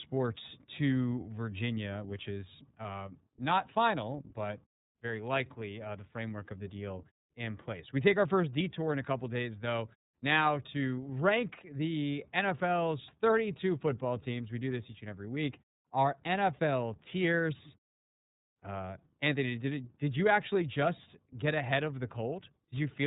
Sports to Virginia, which is uh, not final, but – very likely uh, the framework of the deal in place. We take our first detour in a couple days, though, now to rank the NFL's 32 football teams. We do this each and every week. Our NFL tiers. Uh, Anthony, did it, did you actually just get ahead of the cold? Did you feel